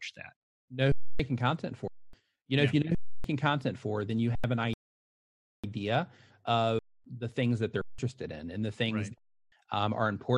that? Know making content for. You know, yeah. if you know who making content for, then you have an idea of the things that they're interested in and the things right. um, are important